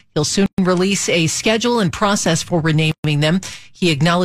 he'll soon release a schedule and process for renaming them. He acknowledges